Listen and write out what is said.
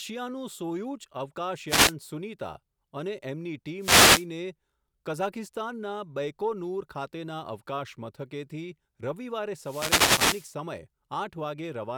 રશિયાનું Soyuz અવકાશયાન સુનીતા, અને એમની ટીમને લઈને, કઝાકિસ્તાનના બૈકોનુર ખાતેના અવકાશ મથકેથી, રવિવારે સવારે સ્થાનિક સમય આઠ વાગે